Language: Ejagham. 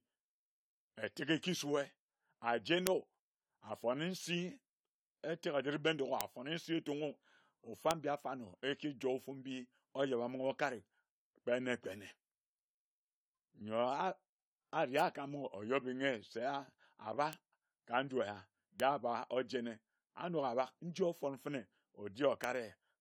etek ekisue ajeno afone nsi etek ejiri Bendeghe afone nsi Etungo ofam mbi afarnor eki joer ofombi ojebambinghe okare kpe ne kpe ne nyoer areha ka mbinghe oyor binghe se-ah aba ka nju eya de aba ojene anok abak njie ofon fene oje okare